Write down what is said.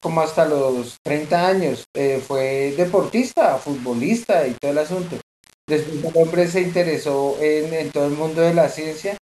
como hasta los 30 años eh, fue deportista, futbolista y todo el asunto. Después el hombre se interesó en, en todo el mundo de la ciencia,